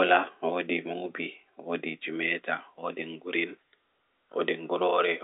hokkita ndiyanji, ngooɗe goongu. Heɓi